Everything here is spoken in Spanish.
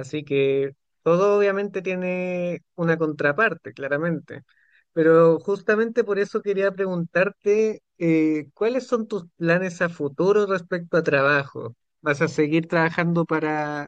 Así que todo obviamente tiene una contraparte, claramente. Pero justamente por eso quería preguntarte, eh, ¿cuáles son tus planes a futuro respecto a trabajo? ¿Vas a seguir trabajando para